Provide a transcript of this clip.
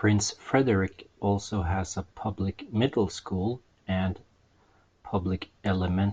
Prince Frederick also has a public middle school and public elementary